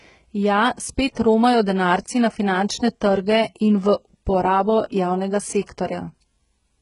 Ja, spet romajo denarci na finančne trge in v porabo javnega sektorja.